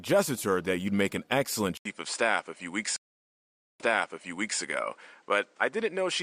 suggested to her that you'd make an excellent chief of staff a few weeks ago, but I didn't know she